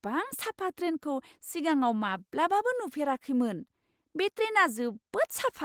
साफा ट्रेनखौ सिगाङाव माब्लाबाबो नुफेराखैमोन। बे ट्रेना जोबोद साफा!